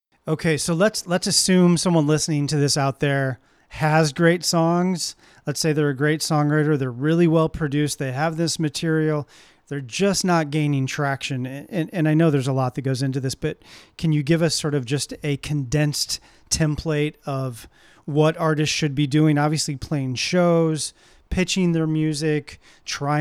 Okay, so let's let's assume someone listening to this out there has great songs. Let's say they're a great songwriter, they're really well produced, they have this material, they're just not gaining traction. And, and I know there's a lot that goes into this, but can you give us sort of just a condensed template of what artists should be doing? Obviously, playing shows, pitching their music, trying